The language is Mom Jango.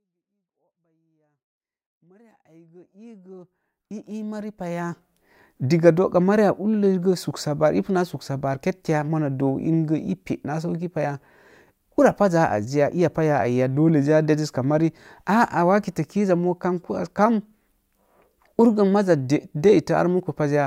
o'baiyiya, mari aigə ii mariya paiyiya, diga do'gamari ulləi puna suksabar ketya mona last doo ingə ipé naa sauki paya ura paza azya, iya pa aaiya, a'a wa kitakizza moo kambu az kam ur gə maza deitə ar muka pasya